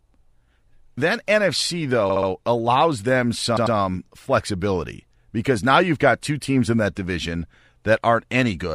That NFC, though, allows them some flexibility because now you've got two teams in that division that aren't any good